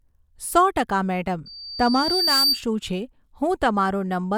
સો ટકા મૅડમ. તમારું નામ શું છે હું તમારો નંબર